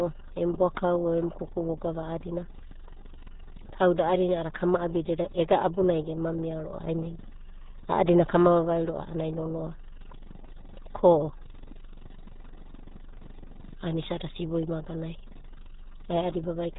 em boakau o em kuku vogava a'adina. Kauda a'adina a'adada kama abi ega abunai genia mia o a'adina kama vavai ro'a a'ana ama nonoa. Ko a'ana isada sibo imaganai ae'adi vavai